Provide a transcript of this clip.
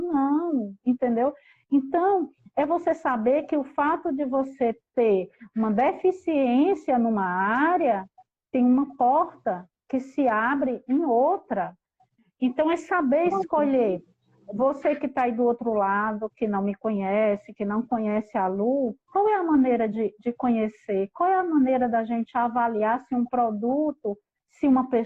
não, entendeu? Então, é você saber que o fato de você ter uma deficiência numa área tem uma porta que se abre em outra. Então, é saber escolher. Você que está aí do outro lado, que não me conhece, que não conhece a Lu, qual é a maneira de, de conhecer? Qual é a maneira da gente avaliar se um produto, se uma